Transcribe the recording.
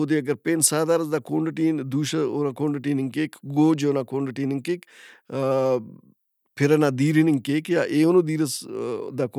اودے اگر پین سہدارس دا کونڈ ئٹے دُوشہ اونا کونڈ ئٹے ہِننگ کیک، گوج اونا کونڈ ئٹے ہِننگ کیک، آ- پھِر ئنا دِیر ہِننگ کیک یا ایہنو دِیر ئس دا